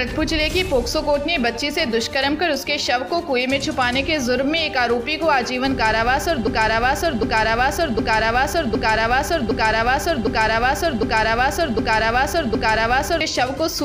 भरतपुर जिले की POCSO court ने बच्ची से दुष्कर्म कर उसके शव को कुएं में छुपाने के जुर्म में एक आरोपी को आजीवन कारावास और शव को